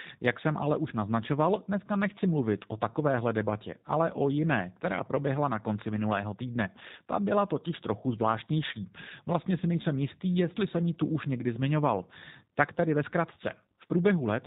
Jak jsem ale už naznačoval, dneska nechci mluvit o takovéhle debatě, ale o jiné, která proběhla na konci minulého týdne. Ta byla totiž trochu zvláštnější. Vlastně si nejsem jistý, jestli jsem ji tu už někdy zmiňoval. Tak tedy ve zkratce. V průběhu léta